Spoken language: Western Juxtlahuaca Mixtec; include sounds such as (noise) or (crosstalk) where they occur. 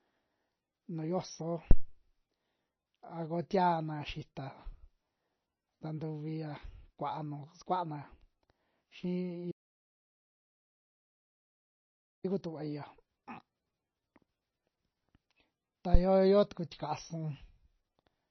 nuu yoso, a ko kianaa xita ta ntivia kuaa nuu kasukuana xii kutuvaia. (noise) Ta yoo yo tuku tikasun,